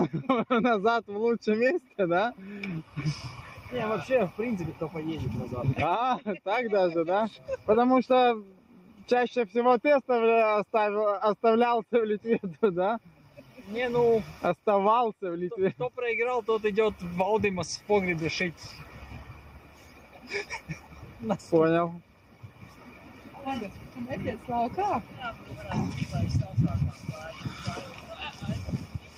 назад в лучшее место, да? Не, вообще, в принципе, кто поедет назад. А, так даже, да? Потому что чаще всего ты оставля, оставил, оставлялся в Литве, да? Не, ну... Оставался в Литве. Кто, кто проиграл, тот идет в Аудимас в погребе шить. Понял. Слава